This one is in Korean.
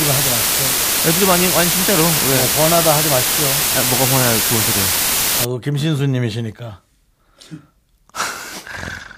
하지 마십시오. 애드립 아니, 아니 진짜로 왜? 뭐 훤하다 하지 마십시오. 아, 뭐가 훤하다 그뭔 소리예요? 아, 그 김신수님이시니까.